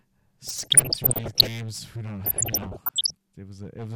skim through these games. We don't, you know, it was a, it was a